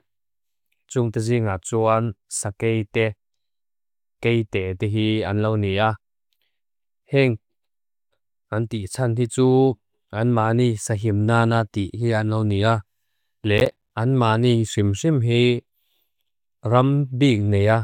Joong dazi nga joan sa gei de. Gei de di hi an lo ni a. Heng, an di tsan hi joo, an ma ni sa him na na di hi an lo ni a. Le, an ma ni sim sim hi ram bing nea.